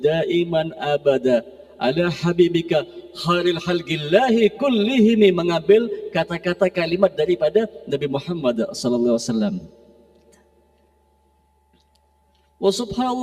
daiman abada ala habibika khairil halgillahi kullihimi mengambil kata-kata kalimat daripada Nabi Muhammad sallallahu alaihi wasallam Wa subhanallah